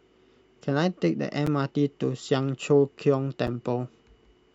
can I take the M R T to Siang Cho Keong Temple